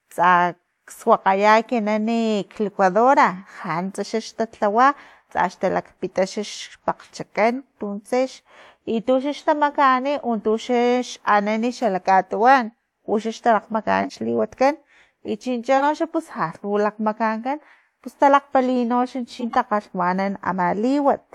tsa suakgaya equinani klicuadora lhanunts sla xtalhawa tsax talakpita xpakglchakan tunse i tunse xtamakaani untu xa anan xala katuwan uxax talakgmakaan xliwatkan i chincho no pus lhalh u lakgmakaankan pus talakgpalini no chin takgalhwanan ama liwat.